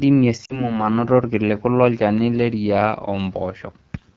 Aidimie esimu manoto ilkiliku lonchani le eriaa oo mpoosho